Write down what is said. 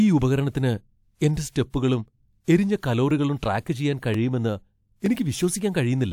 ഈ ഉപകരണത്തിന് എന്റെ സ്റ്റെപ്പുകളും എരിഞ്ഞ കലോറികളും ട്രാക്ക് ചെയ്യാൻ കഴിയുമെന്ന് എനിക്ക് വിശ്വസിക്കാൻ കഴിയുന്നില്ല.